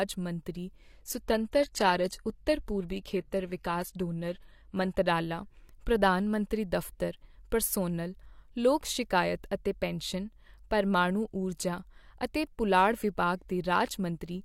ਮੰਤਰੀ ਸੁਤੰਤਰ ਚਾਰਜ ਉੱਤਰ ਪੂਰਬੀ ਖੇਤਰ ਵਿਕਾਸ ਡੋਨਰ ਮੰਤਰਾਲਾ, ਪ੍ਰਧਾਨ ਮੰਤਰੀ ਦਫ਼ਤਰ, ਪਰਸੋਨਲ, ਲੋਕ ਸ਼ਿਕਾਇਤ ਅਤੇ ਪੇਂਸ਼ਨ, ਪ੍ਰਮਾਣੂ ਊਰਜਾ ਅਤੇ ਪੁਲਾੜ ਵਿਭਾਗ ਦੇ ਰਾਜ ਮੰਤਰੀ,